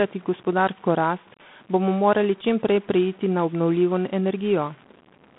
gospodarsko rast, bomo morali čim prej preiti na obnovljivo energijo.